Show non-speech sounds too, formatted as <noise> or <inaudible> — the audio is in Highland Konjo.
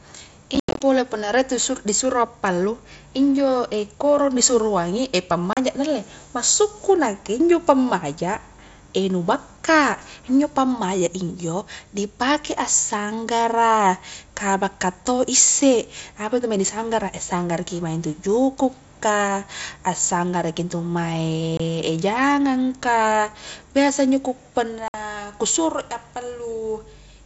Injo pole punna riek tu su-disuro appalu, injo <hesitation> korong di suroang i, <hesitation> pammaja na alle, massuku nakke injo pammaja, <hesitation> nu bakka, injo pammaja injo di pake a sanggara, ka bakka to isse, apa intu mae di sanggara, a sanggara ki mae intu juku' ka, a sanggara ki intu mae jangang ka, biasa injo ku punna ku suro i appalu